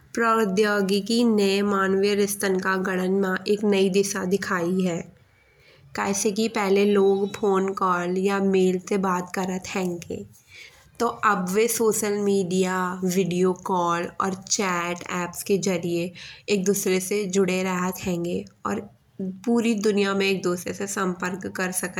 प्रौद्योगिकी ने मानविय स्तर के मा एक नई दिशा दिखाई है। कय से कि पहिले लोग फोन कॉल्स या मेल ते बात करत हेन्गे। तो अब बे सोशल मीडिया वीडियो कॉल और चैट ऐप्स के जरिये एक दुसरे से जुड़े रहत हेन्गे। और पूरी दुनिया में एक दुसरे से संपर्क कर सकत